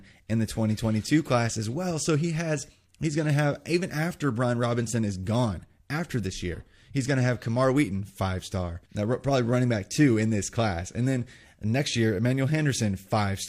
in the 2022 class as well. So he has, he's going to have, even after Brian Robinson is gone, after this year. He's going to have Camar Wheaton, five star, now, probably running back two in this class. And then next year, Emmanuel Henderson, five